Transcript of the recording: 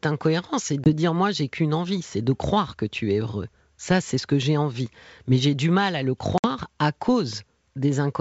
incohérence et de dire moi j'ai qu'une envie, c'est de croire que tu es heureux. Ça c'est ce que j'ai envie, mais j'ai du mal à le croire à cause des